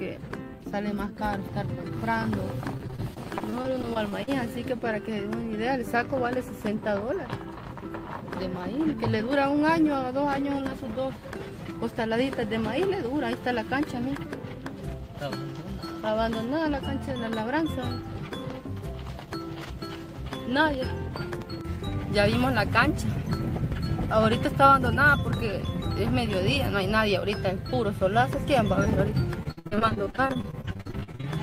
sale más caro estar comprando. Mejor uno va al maíz, así que para que den una idea, el saco vale 60 dólares de maíz, que le dura un año a dos años una sus dos costaladitas de maíz, le dura, ahí está la cancha, mira. Abandonada. la cancha de la labranza. Nadie. Ya vimos la cancha. Ahorita está abandonada porque es mediodía, no hay nadie ahorita, es puro solazo. ¿Quién va a ver Quemando carne.